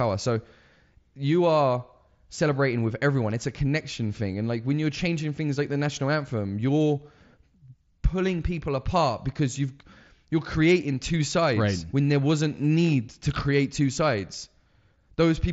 power. So you are celebrating with everyone. It's a connection thing. And like when you're changing things like the national anthem, you're pulling people apart because you've you're creating two sides right. when there wasn't need to create two sides. Those people